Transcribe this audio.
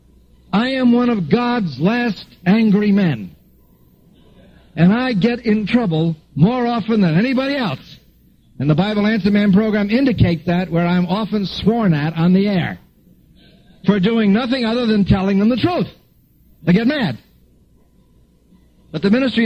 I am one of God's last angry men. And I get in trouble more often than anybody else. And the Bible Answer Man program indicates that where I'm often sworn at on the air for doing nothing other than telling them the truth. They get mad. But the ministry